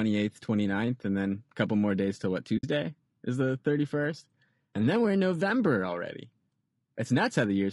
28th, 29th, and then a couple more days till what, Tuesday is the 31st? And then we're in November already. It's nuts how the year's